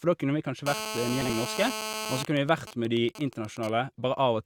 For da kunne vi kanskje vært en gjeng norske, og så kunne vi vært med de internasjonale bare av og